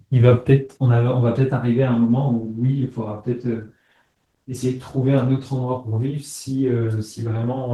il va peut-être, on a- on va peut-être arriver à un moment où oui, il faudra peut-être euh, essayer de trouver un autre endroit pour vivre si, euh, si vraiment